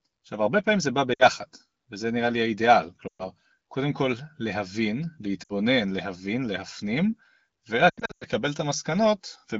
עכשיו, הרבה פעמים זה בא ביחד, וזה נראה לי האידיאל, כלומר, קודם כל להבין, להתבונן, להבין, להפנים, ורק אז לקבל את המסקנות,